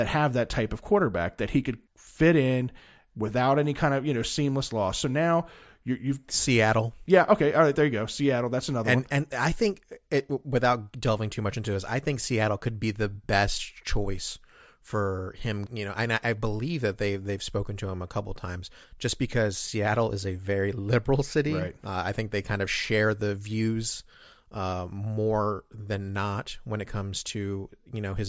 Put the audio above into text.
that have that type of quarterback that he could fit in without any kind of you know seamless loss. So now you have Seattle. Yeah. Okay. All right. There you go. Seattle. That's another and, one. And I think it, without delving too much into this, I think Seattle could be the best choice for him. You know, and I, I believe that they they've spoken to him a couple times, just because Seattle is a very liberal city. Right. Uh, I think they kind of share the views uh, more than not when it comes to you know his